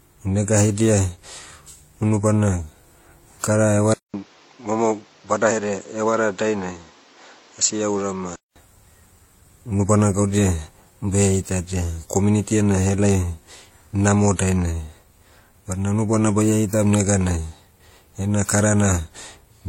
Nega haidia, unubana, kara evaram, momo- badaherea, evara dainai, asi auram ma, unubana gaudia, beh itadia, community ena helai, namo dainai. Badina unubana baia itam neganai, hena kara na,